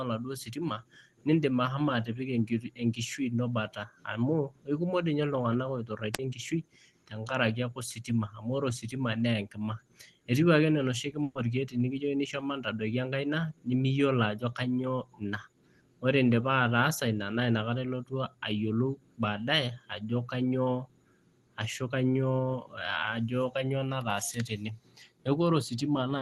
oladuo sitima nindim ashomo atipika enkishui ino bata amu, ikumok doi ninye iltunganak oituraitie enkishui tenkaraki ositima amu ore ositima naa enkima ,etiu ake enaa enoshi kima orkeek tinikijokini shomo ntadoiki enkima nimiyiolo ajo kainyoo ina ,ore indipa ataasa ina naa inakata ilotu ayiolou baadae ajo kainyoo nataase tene neeku ore ositima naa